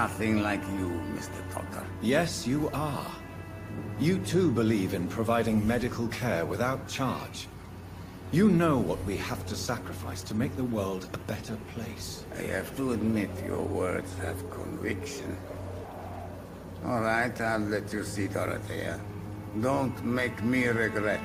nothing like you, Mr. Crocker. Yes, you are. You too believe in providing medical care without charge. You know what we have to sacrifice to make the world a better place. I have to admit your words have conviction. All right, I'll let you see, Dorothea. Don't make me regret